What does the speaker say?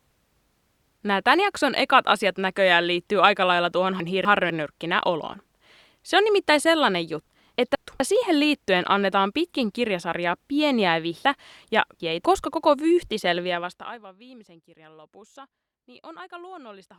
Nämä tämän jakson ekat asiat näköjään liittyy aika lailla tuohon Harryn hirnyrkkinä oloon. Se on nimittäin sellainen juttu, että siihen liittyen annetaan pitkin kirjasarjaa pieniä vihjeitä, ja koska koko vyyhti selviää vasta aivan viimeisen kirjan lopussa, niin on aika luonnollista